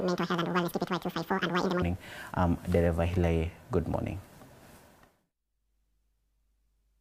mental health and wellness. Keep it Y254 and Y in the morning. Um, Dereva Hilaye, good morning.